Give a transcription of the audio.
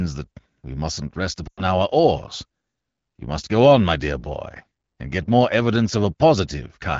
that we mustn't rest upon our oars. You must go on, my dear boy, and get more evidence of a positive